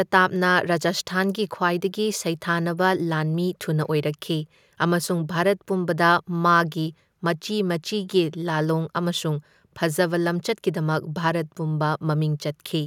ꯄ꯭ꯔꯥꯇꯥꯞꯅ ꯔꯥꯖꯁꯊꯥꯟꯒꯤ ꯈ꯭ꯋꯥꯏꯗꯒꯤ ꯁꯩꯊꯥꯅꯕ ꯂꯥꯟꯃꯤ ꯊꯨꯅ ꯑꯣꯏꯔꯛꯈꯤ ꯑꯃꯁꯨꯡ ꯚꯥꯔꯠ ꯄꯨꯝꯕꯗ ꯃꯥꯒꯤ ꯃꯆꯤ ꯃꯆꯤꯒꯤ ꯂꯥꯜꯂꯣꯡ ꯑꯃꯁꯨꯡ ꯐꯖꯕ ꯂꯝꯆꯠꯀꯤꯗꯃꯛ ꯚꯥꯔꯠ ꯄꯨꯝꯕ ꯃꯃꯤꯡ ꯆꯠꯈꯤ꯫